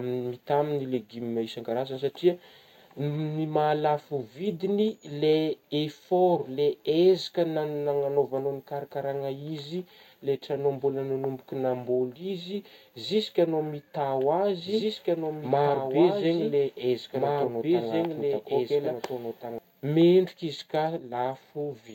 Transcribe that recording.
mitahy amin'gny legioma sasagny satria ny m-m-maha lafo vidigny ilay effort ilay ezaka na-na-naovagna nikarakargna izy ilay mbola nagnomboka namboly izy ziska agnao mitao azy, maro be zegny ilay ezaka nataognao tagnaty takao ke la, mendrika izy ka lafo